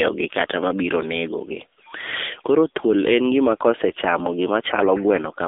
kata mabiro nego gi. Koro thuol en gi ma kosechamo gimachalo gweno